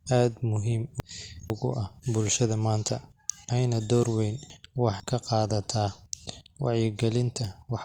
aad muhiim ogu ah bulshada manta, waxay naa dor wan ka qadatah wacyagalinta